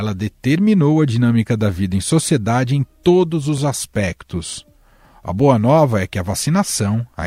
Ela determinou a dinâmica da vida em sociedade em todos os aspectos. A boa nova é que a vacinação,